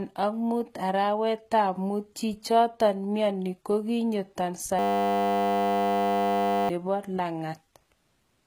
15 arawetab mut, chichoton mioni kokinyo Tanzania nebo langa't.